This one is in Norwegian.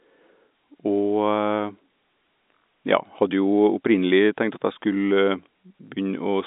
Og, ja, hadde jo opprinnelig tenkt at jeg skulle begynne å